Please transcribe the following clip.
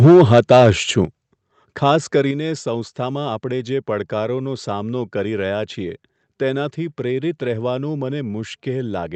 હું હતાશ છું, ખાસ કરીને સંસ્થામાં આપણે જે પડકારોનો સામનો કરી રહ્યા છીએ, તેનાથી પ્રેરિત રહેવાનું મને મુશ્કેલ લાગે